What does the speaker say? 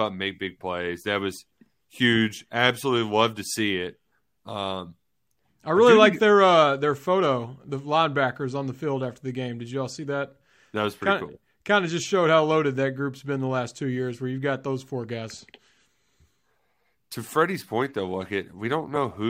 up and make big plays, that was huge. Absolutely love to see it um, I really like their uh, their photo, the linebackers on the field after the game. Did you all see that? That was pretty kinda, cool. Kind of just showed how loaded that group's been the last two years, where you've got those four guys. To Freddie's point, though, Luckett, we don't know